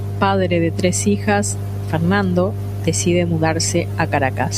Padre de tres hijas, Fernando decide mudarse a Caracas.